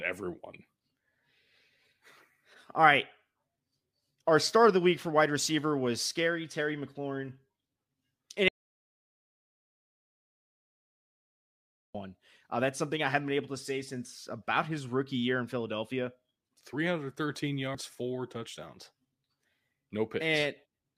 everyone. All right our start of the week for wide receiver was scary Terry McLaurin. And one. Uh, that's something I haven't been able to say since about his rookie year in Philadelphia. 313 yards, four touchdowns. No picks. And,